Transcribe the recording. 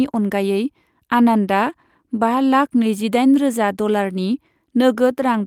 अनगायै, आनन्दआ बा लाख नैजिदाइन रोजा डलारनि नोगोद रां